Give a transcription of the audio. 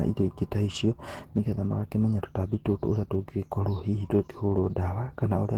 indo ingĩ ta icio nĩgetha magakĩmenya tũtambi ta tũtũ ũrĩa tũngĩkorwo hihi tũgĩkĩhũrwo dawa, kana ũrĩa